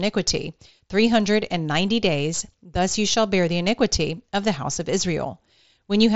iniquity, 390 days. Thus you shall bear the iniquity of the house of Israel. When you